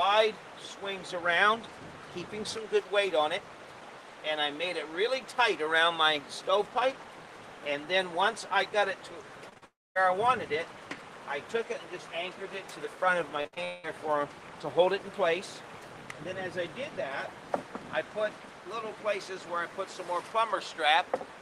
wide swings around keeping some good weight on it and I made it really tight around my stovepipe and then once I got it to, where I wanted it I took it and just anchored it to the front of my pan there for to hold it in place and then as I did that I put little places where I put some more plumber strap